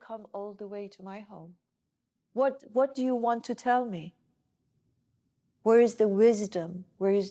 come all the way to my home? What, what do you want to tell me? Where is the wisdom? Where is